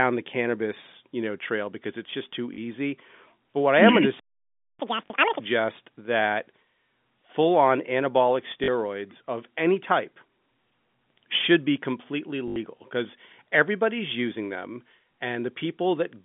down the cannabis you know trail because it's just too easy. But what I am going to suggest is I'm going to suggest that full on anabolic steroids of any type should be completely legal because everybody's using them and the people that